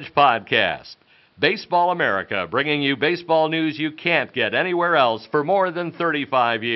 Podcast. Baseball America, bringing you baseball news you can't get anywhere else for more than 35